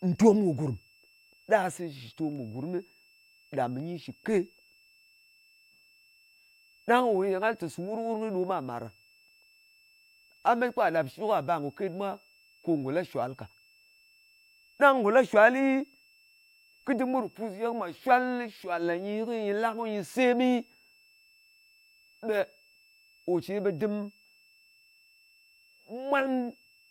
ntom kɨ gùrm. Ɗa se ntom kɨ gurmɨ, ɗa mɨ nyi shɨke. Ɗang ko ye nga lɨ tè su wurng-wurng ɗo mar-mar a. A met ka ɗap shi ka ɓar ngò ket mwa, ko ngò la shal ka. Ɗang ngò la shwali, kɨ dɨm kɨ rù pus ye ko mwa shwal shwàl ɗa nyi, ko nyɨ la, ko nyɨ semi, ɓe ò ce ɓe dɨm mwalm.